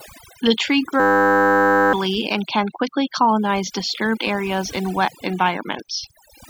The tree grows rapidly and can quickly colonize disturbed areas in wet environments.